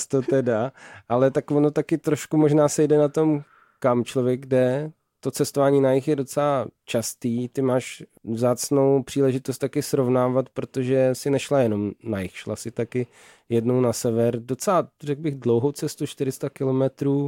teda, ale tak ono taky trošku možná se jde na tom, kam člověk jde, to cestování na jich je docela častý. Ty máš vzácnou příležitost taky srovnávat, protože si nešla jenom na jich, šla si taky jednou na sever. Docela, řekl bych, dlouhou cestu, 400 kilometrů